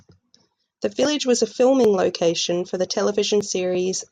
The village was a filming location for the television series